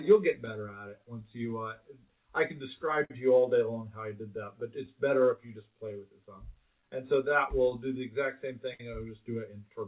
you'll get better at it once you. Uh, I can describe to you all day long how I did that, but it's better if you just play with it some. And so that will do the exact same thing. I'll just do it in turbo